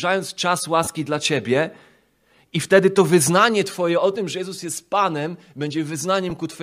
przedłużając czas łaski dla Ciebie, i wtedy to wyznanie Twoje o tym, że Jezus jest Panem, będzie wyznaniem ku